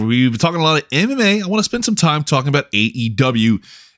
We've been talking a lot of MMA. I want to spend some time talking about AEW